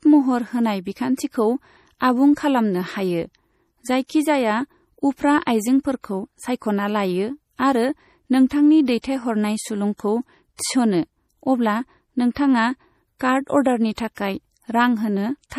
महर होनाय बिखान्थिखौ आबुं खालामनो हायो, जायखि जाया उफ्रा आइजेंफोरखौ सायख'ना लायो आरो नोंथांनि दैथाइहरनाय सुलुंखौ थिस'नो, अब्ला नोंथाङा कार्ड अर्डारनि थाखाय रां होनो